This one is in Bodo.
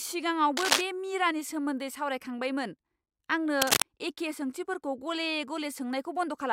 सिगाङावबो बे मीरानि सोमोन्दै सावरायखांबायमोन। आंनो एखे सोंथिफोरखौ गले गले सोंनायखौ बन्द' खालाम।